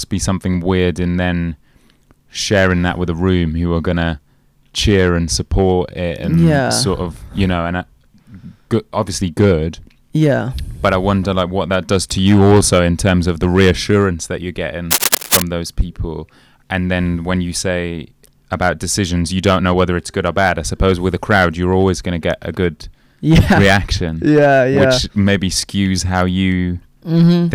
be something weird in then sharing that with a room who are gonna cheer and support it and yeah. sort of you know and uh, go- obviously good. Yeah. But I wonder like what that does to you also in terms of the reassurance that you're getting from those people, and then when you say about decisions, you don't know whether it's good or bad. I suppose with a crowd, you're always going to get a good yeah. reaction. Yeah, yeah. Which maybe skews how you mm-hmm.